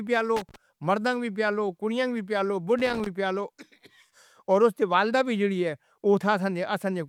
لگاؤ، مَرداں دی کُڑیاں وی لگاؤ، بُڈھے دی کُڑیاں وی لگاؤ تے اُس دے بچے دی وی۔ ساݙیاں دِھیاں